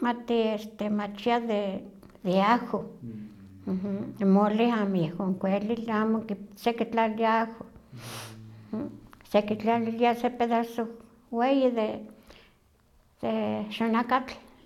kimachia de ajo, mole amo yehon kiwelili sekitlalilia ajo, sekitlalilia se pedazo weyi de xonakatl